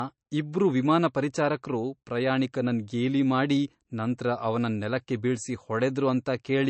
ಇಬ್ರು ವಿಮಾನ ಪರಿಚಾರಕ್ರು ಪ್ರಯಾಣಿಕನನ್ ಗೇಲಿ ಮಾಡಿ ನಂತ್ರ ಅವನನ್ ನೆಲಕ್ಕೆ ಬೀಳ್ಸಿ ಹೊಡೆದ್ರು ಅಂತ ಕೇಳಿ